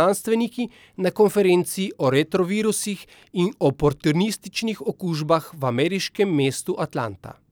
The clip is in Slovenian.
znanstveniki na konferenci o retrovirusih in oportunističnih okužbah v ameriškem mestu Atlanta.